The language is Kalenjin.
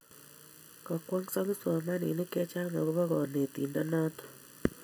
Kokwong'so kipsomaninik chechang' akopo kanetindet notok